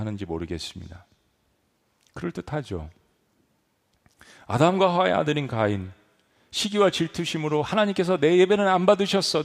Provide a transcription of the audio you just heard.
하는지 모르겠습니다. 그럴듯하죠. 아담과 하와의 아들인 가인, 시기와 질투심으로 하나님께서 내 예배는 안 받으셨어,